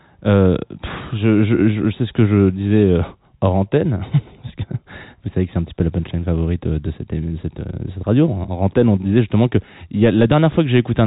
euh, je, je, ce que je disais hors antenne. parce que vous savez que c'est un petit peu la punchline favorite euh, de cette, euh, cette, radio. En rentaine, on disait justement que il y a, la dernière fois que j'ai écouté un